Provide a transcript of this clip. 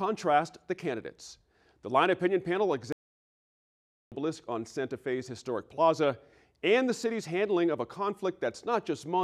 contrast the candidates. The Line Opinion Panel examines obelisk on Santa Fe's historic plaza and the city's handling of a conflict that's not just